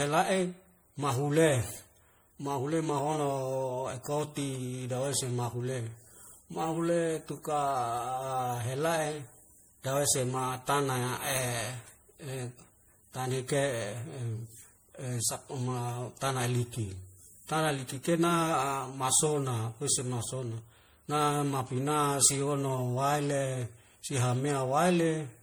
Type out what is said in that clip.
hela'e mahule mahule mahono ekoti dawase mahule mahule tuka a a helae dawei sema tana a e e tanek'e e sak'uma tana eliki tana eliki ke na a masona huse masono na mapina siono waele sihameua waile